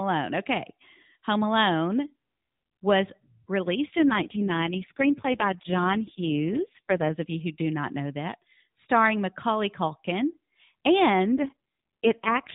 Alone. Okay. Home Alone was released in 1990, screenplay by John Hughes, for those of you who do not know that, starring Macaulay Culkin. And it